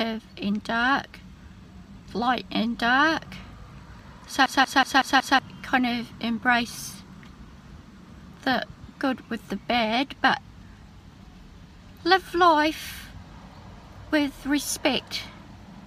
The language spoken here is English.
and dark light and dark so kind of embrace the good with the bad but live life with respect